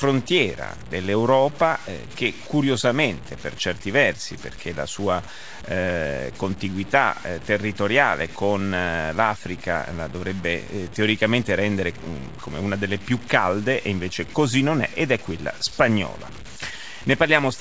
frontiera dell'Europa eh, che curiosamente per certi versi, perché la sua eh, contiguità eh, territoriale con eh, l'Africa la dovrebbe eh, teoricamente rendere um, come una delle più calde e invece così non è ed è quella spagnola. Ne parliamo